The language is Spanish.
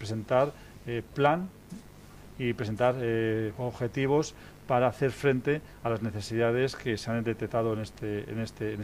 presentar plan y presentar eh, objetivos para hacer frente a las necesidades que se han detectado en este, en este, en